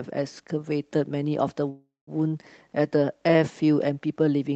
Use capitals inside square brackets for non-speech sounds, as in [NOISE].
[UNINTELLIGIBLE] many of the wound at the airfield and people living